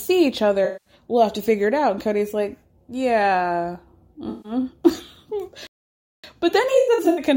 see each other, we'll have to figure it out." And Kody's like, "Yeah, hmm but then he says in a